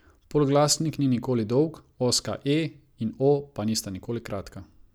Polglasnik ni nikoli dolg, ozka e in o pa nista nikoli kratka.